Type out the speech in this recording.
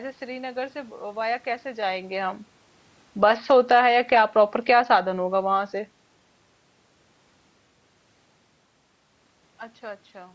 जैसे श्रीनगर से वाया कैसे जाएंगे हम बस होता है या क्या प्रॉपर क्या साधन होगा वहां से अच्छा अच्छा